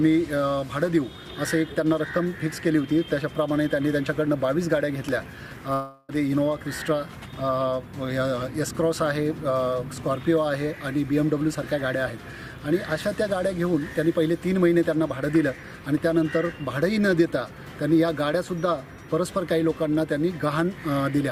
आम्ही भाडं देऊ असं एक त्यांना रक्कम फिक्स केली होती त्याच्याप्रमाणे त्यांनी त्यांच्याकडनं बावीस गाड्या घेतल्या त्यामध्ये इनोवा क्रिस्टा एसक्रॉस आहे स्कॉर्पिओ आहे आणि बी एम डब्ल्यूसारख्या गाड्या आहेत आणि अशा त्या गाड्या घेऊन त्यांनी पहिले तीन महिने त्यांना भाडं दिलं आणि त्यानंतर भाडंही न देता त्यांनी या गाड्यासुद्धा परस्पर काही लोकांना त्यांनी गहाण दिल्या